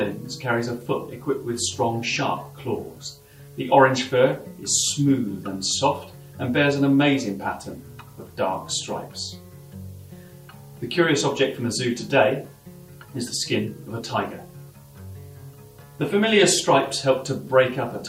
limbs carries a foot equipped with strong, sharp claws. The orange fur is smooth and soft and bears an amazing pattern of dark stripes. The curious object from the zoo today is the skin of a tiger. The familiar stripes help to break up a